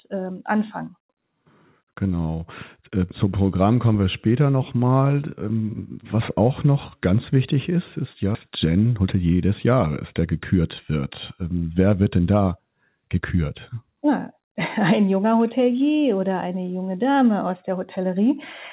ähm, anfangen? Genau. Äh, zum Programm kommen wir später nochmal. Ähm, was auch noch ganz wichtig ist, ist ja Next Gen Hotelier des Jahres, der gekürt wird. Ähm, wer wird denn da gekürt? Ja, ein junger Hotelier oder eine junge Dame aus der Hotellerie,